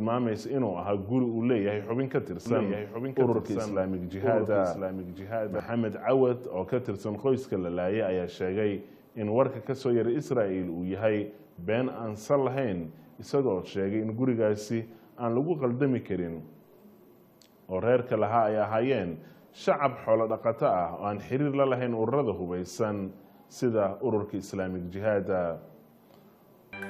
tilmaamaysa inuu ahaa guri uu leeyahay xubin ka tirsan ururka islaamig jihaada maxamed cawad oo ka tirsan qoyska la laaya ayaa sheegay in warka ka soo yaray israa'il uu yahay been aan sal lahayn isagoo sheegay in gurigaasi aan lagu qaldami karin oo reerka lahaa ay ahaayeen shacab xoolo dhaqato ah oo aan xiriir la lahayn ururada hubaysan sida ururka islaamik jihaada